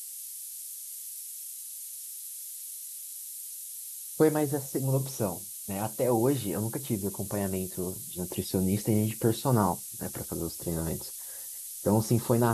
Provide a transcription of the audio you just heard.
Foi mais a segunda opção. Né? Até hoje, eu nunca tive acompanhamento de nutricionista e nem de personal, né, para fazer os treinamentos. Então, assim, foi na